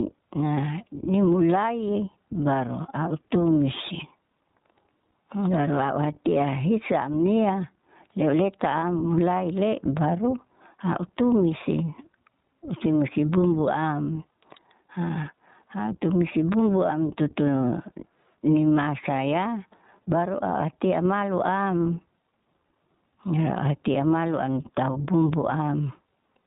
nimulai baru au tumisi, baru auhatia hisa amnia leuleta am laule baru autumisin. Atumisi bumbuam au tumisi bumbumam tutu nima saya baru auhatiya amaluam, ahatiaamalu antau bumbu am